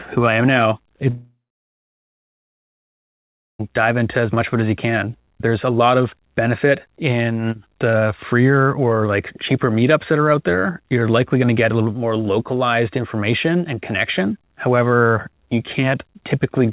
who I am now, it's and dive into as much of it as you can. There's a lot of benefit in the freer or like cheaper meetups that are out there. You're likely going to get a little bit more localized information and connection. However, you can't typically